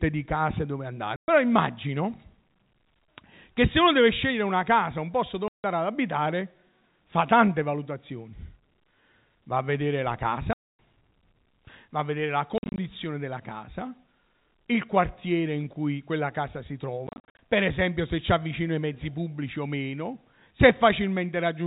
di case dove andare, però immagino che se uno deve scegliere una casa, un posto dove andare ad abitare, fa tante valutazioni. Va a vedere la casa, va a vedere la condizione della casa, il quartiere in cui quella casa si trova, per esempio se c'è vicino i mezzi pubblici o meno, se è facilmente